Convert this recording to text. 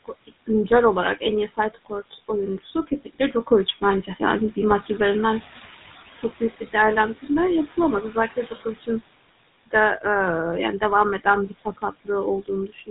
kort güncel olarak en iyi sert kort oyuncusu kesinlikle Djokovic bence. Yani bir maç üzerinden çok büyük bir değerlendirme yapılamaz. Özellikle Djokovic'in de yani devam eden bir sakatlığı olduğunu